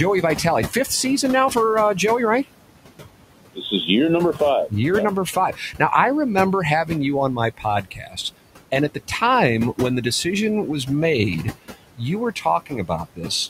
Joey Vitale. Fifth season now for uh, Joey, right? This is year number five. Year yeah. number five. Now, I remember having you on my podcast. And at the time when the decision was made, you were talking about this